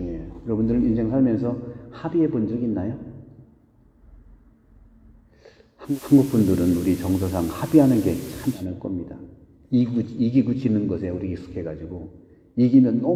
중요해요. 여러분들은 인생 살면서 합의해 본 적 있나요? 한국 분들은 우리 정서상 합의하는 게 참 쉽지 않을 겁니다. 이기고, 이기고 지는 것에 우리 익숙해가지고 이기면 너무